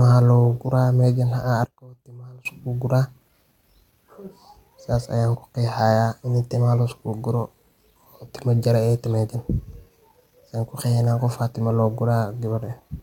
tiimaha lagu kura mejaan waxa aarko tiimaha la iskugu kura, sidhas ayaan ku qexaayaa in tiimaha la isku guuro, tiimo jire ee taaho mejaan sidha ku qexaayo qofka in tiimo lo ku raayo gabar ah.